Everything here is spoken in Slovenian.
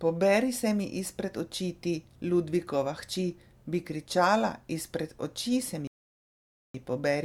Poberi se mi izpred oči, ti, Ludvikova hči, bi kričala, izpred oči se mi poberi!